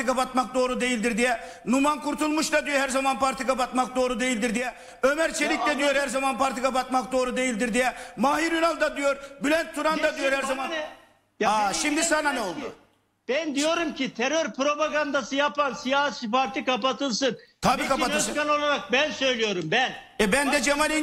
kapatmak doğru değildir diye. Numan Kurtulmuş da diyor her zaman parti kapatmak doğru değildir diye. Ömer Çelik ya de diyor her zaman parti kapatmak doğru değildir diye. Mahir Ünal da diyor, Bülent Turan Neyse, da diyor her zaman... Ne? Ya Aa, şimdi sana ne oldu? ben diyorum ki terör propagandası yapan siyasi parti kapatılsın. Tabii Metin kapatılsın. Özkan olarak ben söylüyorum ben. E ben Bak, de Cemal